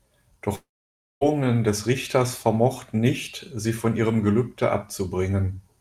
Doch Drohungen des Richters vermochten nicht, sie von ihrem Gelübde abzubringen.